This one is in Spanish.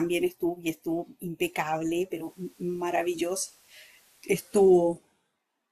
también estuvo y estuvo impecable, pero maravilloso estuvo.